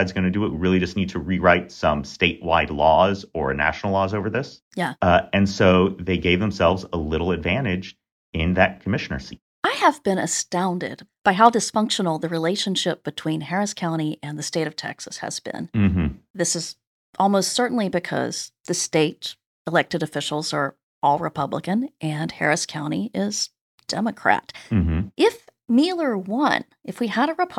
going to do it. We really just need to rewrite some statewide laws or national laws over this. Yeah. Uh, and so they gave themselves a little advantage in that commissioner seat. I have been astounded by how dysfunctional the relationship between Harris County and the state of Texas has been. Mm-hmm. This is almost certainly because the state elected officials are all Republican and Harris County is Democrat. Mm-hmm. If Mealer won, if we had a